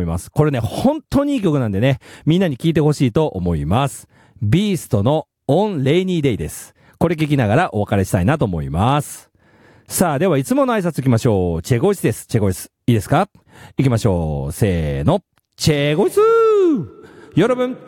いますこれね本当にいい曲なんでねみんなに聴いてほしいと思いますビーストの「オン・レイニー・デイ」ですこれ聞きながらお別れしたいなと思いますさあではいつもの挨拶いきましょうチェゴイスですチェゴイスいいですかいきましょうせーのチェゴイスよろぶん